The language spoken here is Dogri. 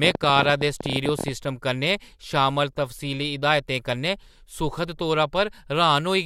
में कारा दे स्टीरियो सिस्टम कन्नै शामल तफसीली हिदायतें कन्नै सुखद तौरा पर र्‌हाना होई